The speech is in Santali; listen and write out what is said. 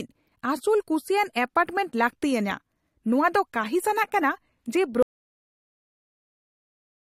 ᱟᱹᱥᱩᱞᱼᱠᱩᱥᱤᱭᱟᱱ ᱟᱯᱟᱨᱴᱢᱮᱱᱴ ᱞᱟᱹᱠᱛᱤ ᱟᱹᱧᱟᱹ ᱾ ᱱᱚᱶᱟ ᱫᱚ ᱠᱟᱺᱦᱤᱥᱼᱟᱱᱟᱜ ᱠᱟᱱᱟ ᱡᱮ